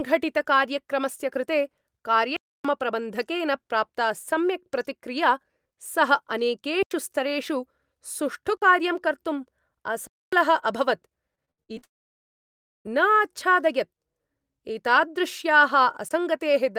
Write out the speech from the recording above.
सङ्घटितकार्यक्रमस्य कृते कार्यक्रमप्रबन्धकेन प्राप्ता सम्यक् प्रतिक्रिया, सः अनेकेषु स्तरेषु सुष्ठु कार्यं कर्तुं असफलः अभवत् इति न आच्छादयत्। एतादृश्याः असङ्गतेः